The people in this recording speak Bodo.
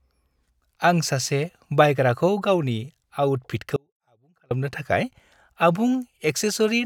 आं सासे बायग्राखौ गावनि आउटफिटखौ खालामनो थाखाय आबुं एक्सेसरी